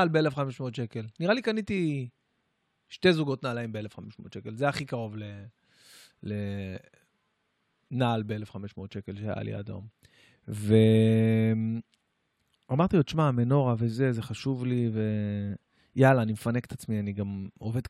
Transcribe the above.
ב-1,500 שקל. נראה לי קניתי שתי זוגות נעליים ב-1,500 שקל. זה הכי קרוב לנעל ב-1,500 שקל שהיה לי עד היום. ואמרתי לו, תשמע, מנורה וזה, זה חשוב לי, ו... יאללה, אני מפנק את עצמי, אני גם עובד